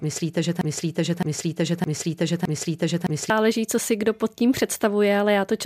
záleží, co si kdo pod tím představuje, ale já to